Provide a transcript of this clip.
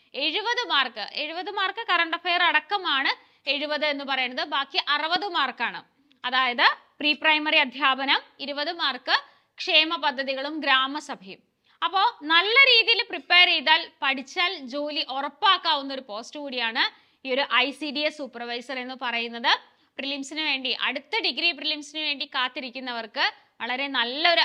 എഴുപത് മാർക്ക് എഴുപത് mark current affair അടക്കമാണ് എഴുപത് എന്ന് പറയുന്നത് ബാക്കി അറുപത് മാർക്കാണ് അതായത് പ്രീ പ്രൈമറി അധ്യാപനം ഇരുപത് മാർക്ക് ക്ഷേമ പദ്ധതികളും ഗ്രാമസഭയും അപ്പോൾ നല്ല രീതിയിൽ പ്രിപ്പയർ ചെയ്താൽ പഠിച്ചാൽ ജോലി ഉറപ്പാക്കാവുന്ന ഒരു പോസ്റ്റ് കൂടിയാണ് ഈ ഒരു I C D S supervisor എന്ന് പറയുന്നത് പ്രിലിംസിന് വേണ്ടി അടുത്ത ഡിഗ്രി പ്രിലിംസിന് വേണ്ടി കാത്തിരിക്കുന്നവർക്ക് വളരെ നല്ലൊരു